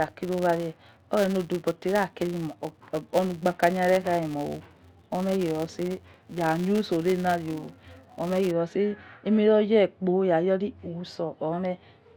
kici owa reye, but kha kere uhigbakakha rekha emo, oyo khi soso ya khu so relari ome khi so so emo ye kpo ya yo khusol oyeme